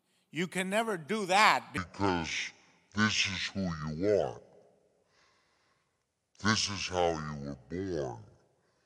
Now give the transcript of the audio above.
You can never do that because this is who you are. This is how you were born.